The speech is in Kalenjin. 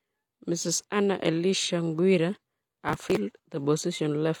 Mrs.Anna Elisha Mghwira have filled the position